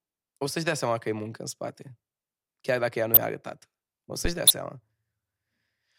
o să-și dea seama că e muncă în spate, chiar dacă ea nu e arătată. O să-și dea seama.